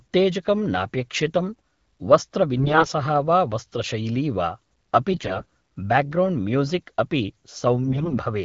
उत्तेजकं नापेक्षितम् वस्त्रविन्यासः वा वस्रशैली वा अपि च ब्याग्रौण्ड् म्यूझिक् अपि सौम्यं भवेत्